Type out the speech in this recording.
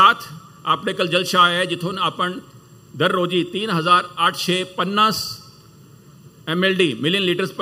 सात कल जलशा आहे जिथून आपण दररोजी तीन हजार आठशे पन्नास M L D million litres